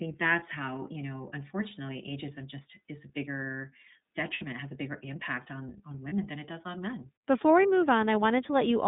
think that's how, you know, unfortunately, ageism just is a bigger detriment has a bigger impact on on women than it does on men. Before we move on, I wanted to let you